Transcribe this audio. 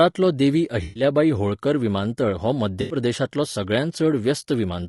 देवी अहिल्याबाई होळकर विमानतळ हो मध्य प्रदेशांतलो सगळ्यांत चड व्यस्त विमानतळ.